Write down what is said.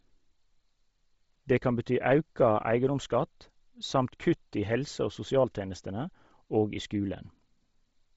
Det kan bety auka eigedomsskatt, samt kutt i helse- og sosialtenestene og i skulen.